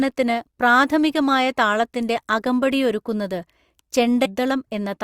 പ്രാഥമികമായ താളത്തിൻ്റെ അകമ്പടിയൊരുക്കുന്നത്, ചെണ്ടയോടൊപ്പം മദ്ദളം എന്ന